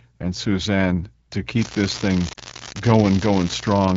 and Suzanne to keep this thing going, going strong,